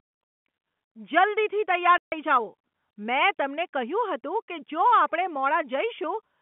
જલ્દીથી તૈયાર થઈ જાઓ! મેં તમને કહ્યું હતું કે જો આપણે મોડા જઈશું